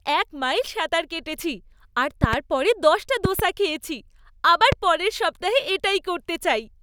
এক মাইল সাঁতার কেটেছি আর তারপরে দশটা দোসা খেয়েছি। আবার পরের সপ্তাহে এটাই করতে চাই।